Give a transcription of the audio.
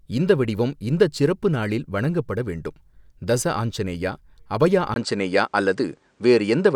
இந்த வடிவம் இந்தச் சிறப்பு நாளில் வணங்கப்பட வேண்டும், தஸ ஆஞ்சநேயா, அபயா ஆஞ்சநேயா அல்லது வேறு எந்த